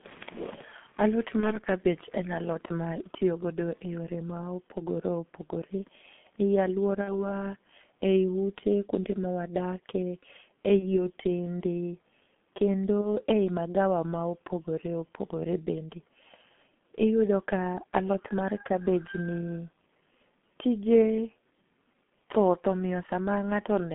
Alot kabich en alot ma itiyo godo e yore ma opogore opogore, ei alworawa, ei ute kuonde ma wadake, ei hotende, kendo ei magawa ma opogore opogore bende. Iyudo ka alot ma kabej ni tije thoth. Omiyo sama ng'ato